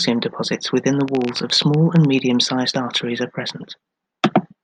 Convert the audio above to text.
deposits within the walls of small and medium-sized arteries are present.